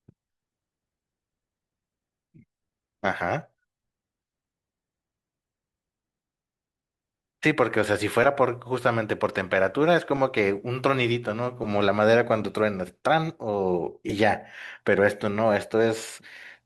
ajá. Sí, porque, o sea, si fuera por justamente por temperatura, es como que un tronidito, ¿no? Como la madera cuando truena, tran o y ya. Pero esto no, esto es